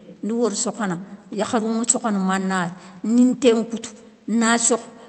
ndi wori sokhona. Yakharou ŋa sokhona manayél nin té nkoutou, na sokho,